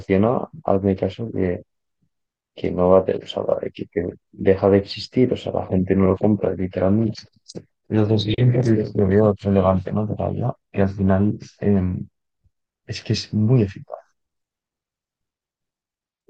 funciona, hazme caso que, que no va a tener, o sea, que, que deja de existir, o sea, la gente no lo compra, literalmente. Entonces, sí, es lo veo otro elegante, ¿no? De la IA, que al final em, es que es muy eficaz.